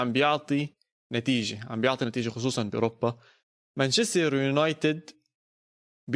عم بيعطي نتيجه عم بيعطي نتيجه خصوصا باوروبا مانشستر يونايتد